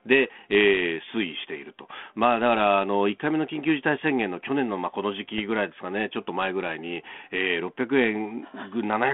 で、えー、推移していると。まあだから、あの、1回目の緊急事態宣言の去年のまあこの時期ぐらいですかね、ちょっと前ぐらいに、えー、600円、700